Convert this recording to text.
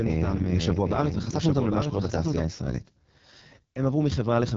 אותם אה, אה, לשבוע בארץ וחשפנו אותם למה שקורה בתעשייה הישראלית. הם עברו מחברה לחברה,